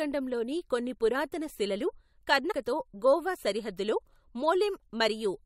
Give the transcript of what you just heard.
ఉపఖండంలోని కొన్ని పురాతన శిలలు కర్ణాటకతో గోవా సరిహద్దులో మోలెమ్ మరియు